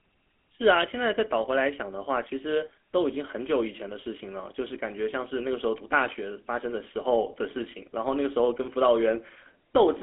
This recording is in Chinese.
是啊，现在再倒回来想的话，其实都已经很久以前的事情了，就是感觉像是那个时候读大学发生的时候的事情，然后那个时候跟辅导员斗智